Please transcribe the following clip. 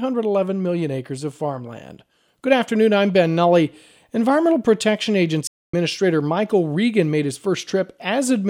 311 million acres of farmland. Good afternoon, I'm Ben Nuelle. Environmental Protection Agency Administrator Michael Regan made his first trip as